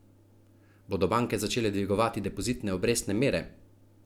Bodo banke začele dvigovati depozitne obrestne mere?